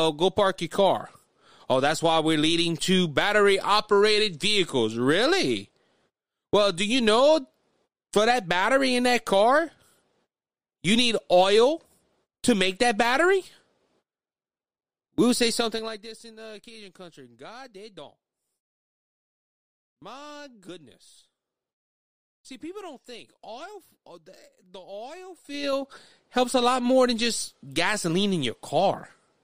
go park your car. Oh, that's why we're leading to battery operated vehicles. Really? Well, do you know so that battery in that car, you need oil to make that battery? We would say something like this in the Cajun country. God, they don't. My goodness. See, people don't think oil, uh, the, the oil field helps a lot more than just gasoline in your car.